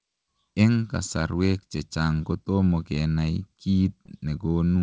Eng kasarwek chechang kotomoo kenai kiit negonuu.